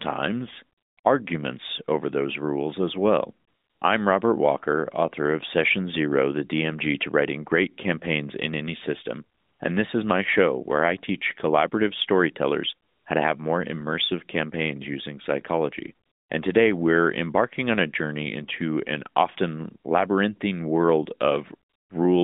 sometimes arguments over those rules as well. I'm Robert Walker, author of Session Zero The DMG to Writing Great Campaigns in Any System, and this is my show where I teach collaborative storytellers how to have more immersive campaigns using psychology. And today we're embarking on a journey into an often labyrinthine world of rule